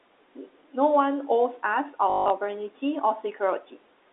no one owes us our sovereignty or security